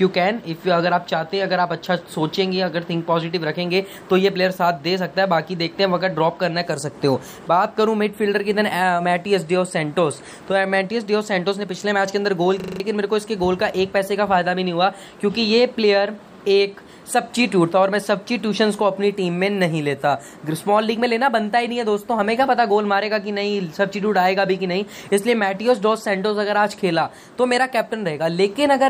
you can if you अगर आप चाहते हैं अगर आप अच्छा सोच सोचेंगे अगर थिंक पॉजिटिव रखेंगे तो ये प्लेयर साथ दे सकता है बाकी देखते हैं अगर ड्रॉप करना कर सकते हो बात करूँ मिड फील्डर की देन मैटियस डिओ सेंटोस तो मैटियस डिओ सेंटोस ने पिछले मैच के अंदर गोल लेकिन मेरे को इसके गोल का एक पैसे का फ़ायदा भी नहीं हुआ क्योंकि ये प्लेयर एक सब्स्टिट्यूट था और मैं सब्ची सब्स्टिट्यूशंस को अपनी टीम में नहीं लेता स्मॉल लीग में लेना बनता ही नहीं है दोस्तों हमें क्या पता गोल मारेगा कि नहीं सब्ची टूट आएगा भी कि नहीं इसलिए मैटियोस डॉस सेंटोस अगर आज खेला तो मेरा कैप्टन रहेगा लेकिन अगर